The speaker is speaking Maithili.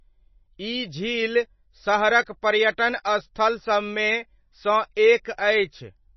ई झील शहरक पर्यटन स्थल सबमे सँ एक अछि।